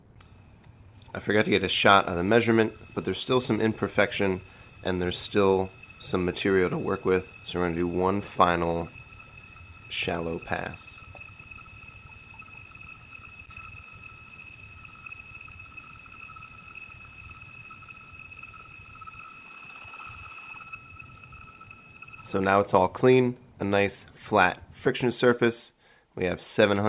I forgot to get a shot of the measurement, but there's still some imperfection and there's still some material to work with. So we're going to do one final shallow pass. So now it's all clean, a nice flat friction surface. We have